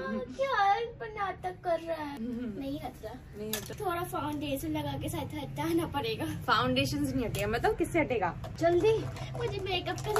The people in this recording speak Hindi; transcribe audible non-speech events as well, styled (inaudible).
क्या नाटक कर रहा है (laughs) नहीं हट रहा नहीं हट रहा थोड़ा फाउंडेशन लगा के साथ हटाना पड़ेगा फाउंडेशन नहीं हटेगा मतलब किससे हटेगा जल्दी मुझे मेकअप का